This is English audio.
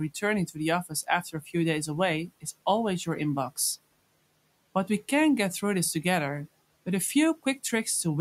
returning to the office after a few days away is always your inbox. But we can get through this together with a few quick tricks to